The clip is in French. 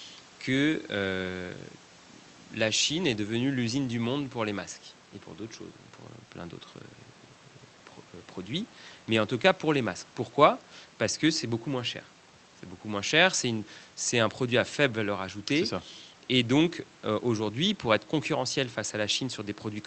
que la Chine est devenue l'usine du monde pour les masques et pour d'autres choses, pour plein d'autres euh, produits, mais en tout cas pour les masques. Pourquoi Parce que c'est beaucoup moins cher. C'est beaucoup moins cher, c'est un produit à faible valeur ajoutée. Et donc euh, aujourd'hui, pour être concurrentiel face à la Chine sur des produits